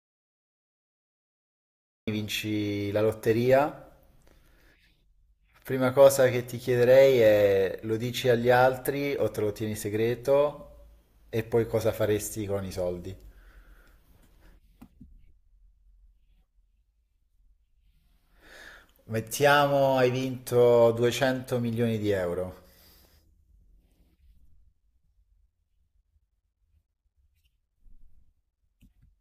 vinci la lotteria. Prima cosa che ti chiederei è lo dici agli altri o te lo tieni segreto e poi cosa faresti con i soldi? Mettiamo hai vinto 200 milioni di euro.